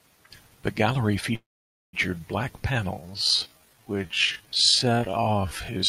The gallery featured black panels which set off his